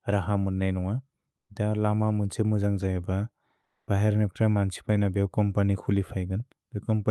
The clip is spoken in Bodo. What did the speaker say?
रह मु नन्गुअ, द लम मु त्से मु जन्ग् जएब बहेर् न्प्र मन् त्इप्न बेओ कोम्पनि क्सुलि फज्न्, बेओ कोम्पनि